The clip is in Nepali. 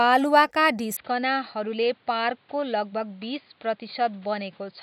बालुवाका ढिस्कनाहरूले पार्कको लगभग बिस प्रतिशत बनेको